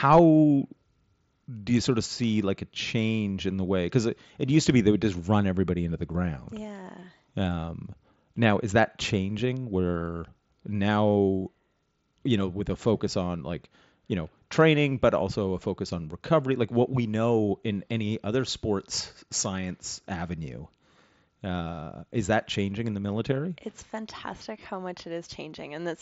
how do you sort of see like a change in the way? Because it, it, used to be they would just run everybody into the ground. Yeah. Um, now, is that changing? Where now, you know, with a focus on like, you know, training, but also a focus on recovery, like what we know in any other sports science avenue. Uh, is that changing in the military? It's fantastic how much it is changing, and that's